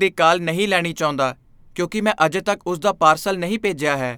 ਦੀ call ਨਹੀਂ ਲੈਣੀ ਚਾਹੁੰਦਾ ਕਿਉਂਕਿ ਮੈਂ ਅਜੇ ਤੱਕ ਉਸ ਦਾ ਪਾਰਸਲ ਨਹੀਂ ਭੇਜਿਆ ਹੈ।